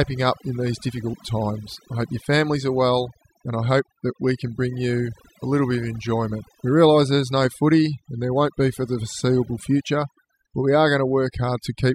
shaping up in these difficult times. I hope your families are well, and I hope that we can bring you a little bit of enjoyment. We realise there's no footy and there won't be for the foreseeable future, but we are going to work hard to keep